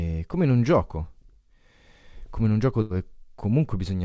come in un gioco, come in un gioco dove comunque bisogna